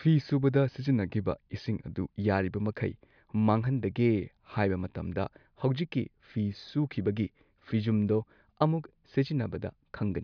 ꯐꯤ ꯁꯨꯕꯗ ꯁꯤꯖꯤꯟꯅꯈꯤꯕ ꯏꯁꯤꯡ ꯑꯗꯨ ꯌꯥꯔꯤꯕꯃꯈꯩ ꯃꯥꯡꯍꯟꯗꯒꯦ ꯍꯥꯏꯕ ꯃꯇꯝꯗ ꯍꯧꯖꯤꯛꯀꯤ ꯐꯤ ꯁꯨꯈꯤꯕꯒꯤ ꯐꯤꯖꯨꯝꯗꯣ ꯑꯃꯨꯛ ꯁꯤꯖꯤꯟꯅꯕꯗ ꯈꯪꯒꯅꯤ꯫